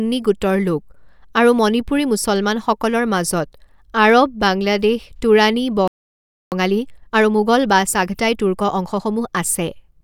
সুন্নী গোটৰ লোক, আৰু মণিপুৰী মুছলমানসকলৰ মাজত আৰৱ, বাংলাদেশ, তুৰানী, বঙালী আৰু মোগল বা চাঘতাই তুৰ্ক অংশসমূহ আছে।